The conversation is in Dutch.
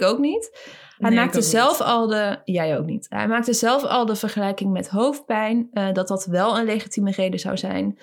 ook niet. Hij maakte zelf al de. Jij ook niet. Hij maakte zelf al de vergelijking met hoofdpijn. Eh, dat dat wel een legitieme reden zou zijn.